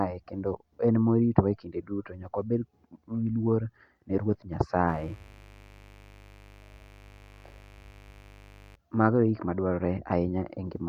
kendo en moritowa e kinde duto nyaka wabed gi luor ne Ruoth Nyasaye mago e gik madwarore ahinya e ngima